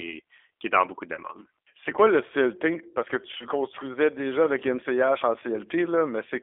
est, qui est dans beaucoup de demandes. C'est quoi le CLT? Parce que tu construisais déjà avec MCH en CLT, mais c'est